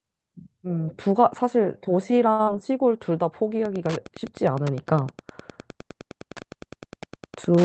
음, 두가, 사실 도시랑 시골 둘 다 포기하기가 쉽지 않으니까 두 곳이